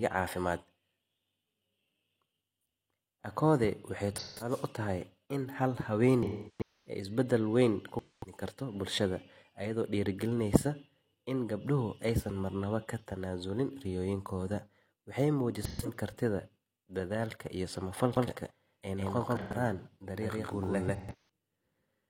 samafalka